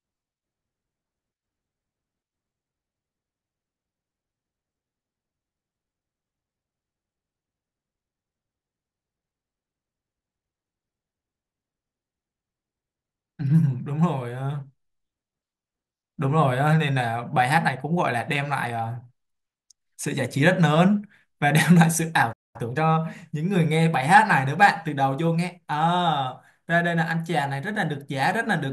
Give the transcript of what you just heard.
đúng rồi á. đúng rồi á. nên là bài hát này cũng gọi là đem lại à, sự giải trí rất lớn và đem lại sự ảo tưởng cho những người nghe bài hát này nữa bạn từ đầu vô nghe à, ra đây là anh chàng này rất là được giá rất là được